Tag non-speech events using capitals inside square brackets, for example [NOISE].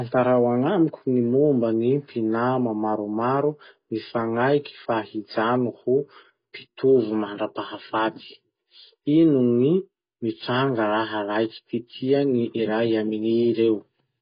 Tantarao agnamiko gny momba gny mpinama maromaro mifagnaiky fa hijano ho mpitovo mandrahafaty. [NOISE] Ino gny mitranga raha raiki-pitia gn'iray amy ii reo?